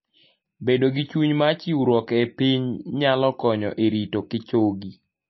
Bedo gi chuny mar chiwruok e piny nyalo konyo e ritokichogi.